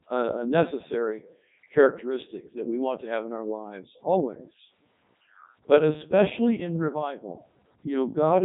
a, necessary characteristic that we want to have in our lives always, but especially in revival. You know, God